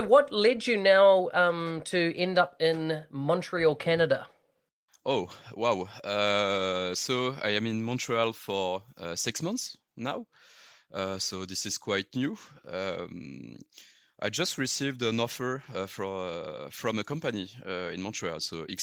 what led you now um, to end up in Montreal, Canada? Oh wow! Uh, so I am in Montreal for uh, six months now. Uh, so this is quite new. Um, I just received an offer uh, from uh, from a company uh, in Montreal, so